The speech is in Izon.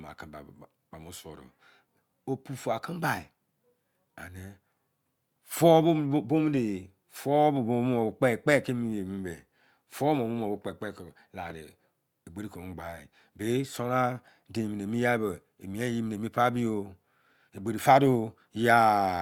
akai bai opu fa tceme bai ene fuu bo tepe-tepe tce emi numu beh fon mu omana he emi, ye-shro din eni la, epe mienye ye pa-bi yo, egbeni fa deh ya.